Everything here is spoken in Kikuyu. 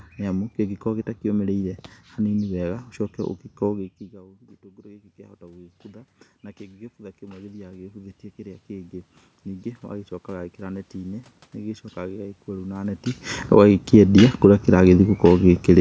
nĩ amu kĩngĩkorwo gĩtaũmĩrĩire hanini wega ucoke ũkorwo ũkĩiga ũru gĩtũngũrũ gĩkĩ gĩa hotagũgĩmbutha na kĩngĩ mbutha kĩmwe gĩthiaga gĩmbuthĩtie kĩrĩa kĩngĩ, ningĩ ũgagĩcoka ũgagĩkĩra neti-inĩ nĩgĩcokaga gĩgagĩkuo na neti ũgagĩkĩendia kũrĩa kĩragĩthiĩ gũkorwo gĩkĩrĩo.